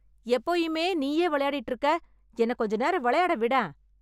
எப்போயுமே நீயே விளையாடிட்டு இருக்க! என்னக் கொஞ்ச நேரம் வெளையாட விடேன்!